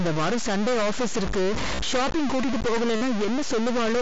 இந்த வாரம் Sunday office இருக்கு ஷாப்பிங் கூட்டிட்டு போகலைன்னா என்ன சொல்லுவாளோ